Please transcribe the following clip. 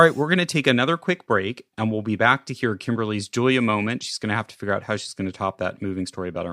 right, we're going to take another quick break and we'll be back to hear Kimberly's Julia moment. She's going to have to figure out how she's going to top that moving story about her